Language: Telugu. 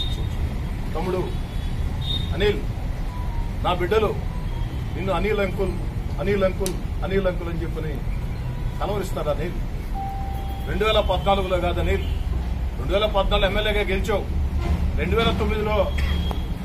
తమ్ముడు అనిల్ నా బిడ్డలు నిన్ను Anil uncle Anil uncle Anil uncle అని చెప్పని కలవరిస్తారు అనిల్ రెండు వేల పద్నాలుగులో కాదు అనిల్ రెండు వేల పద్నాలుగు ఎమ్మెల్యేగా గెలిచావు రెండు వేల తొమ్మిదిలో